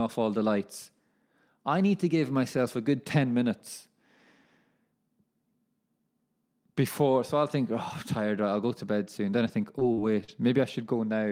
off all the lights. I need to give myself a good 10 minutes before. So I'll think, oh, I'm tired, I'll go to bed soon. Then I think, oh, wait, maybe I should go now.